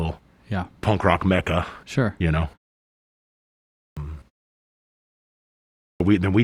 little yeah punk rock mecca. Sure. You know. Um, we then we